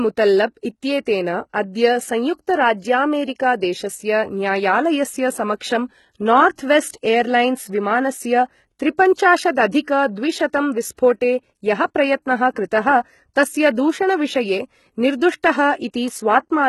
Mutallab इत्येतेन अद्य संयुक्तराज्यामेरिकादेशस्य न्यायालयस्य समक्षं नार्थ्वेस्ट् एर्लैन्स् विमानस्य त्रिपञ्चाशदधिक द्विशतं विस्फोटे यः प्रयत्नः कृतः तस्य दूषण विषये 'निर्दुष्टः' इति स्वात्मानम्